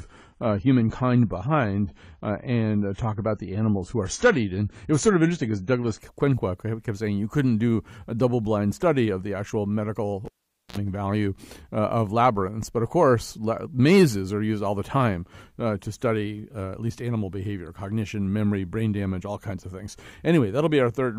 uh, humankind behind uh, and uh, talk about the animals who are studied. And it was sort of interesting because Douglas Quenqua kept saying you couldn't do a double blind study of the actual medical calming value uh, of labyrinths. But of course, la- mazes are used all the time uh, to study uh, at least animal behavior, cognition, memory, brain damage, all kinds of things. Anyway, that'll be our third